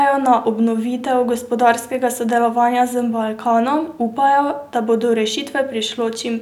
na obnovitev gospodarskega sodelovanja z Balkanom upajo, da bo do rešitve prišlo čim